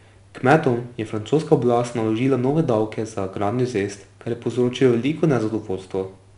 Kmetom je francoska oblast naložila nove davke za gradnjo cest, kar je povzročilo veliko nezadovoljstvo.